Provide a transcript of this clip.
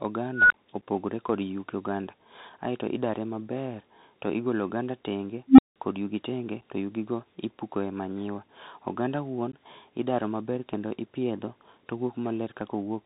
oganda opogore kod yuk oganda aeto idare maber to igolo oganda tenge kod yugi tenge to yugi go ipuko e manure, oganda wuon idaro maber kendo ipiedho to owuok maler kaka owuok